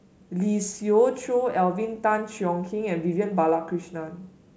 Lee Siew Choh Alvin Tan Cheong Kheng and Vivian Balakrishnan